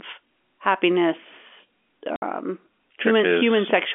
happiness, um, human, is, human sexuality.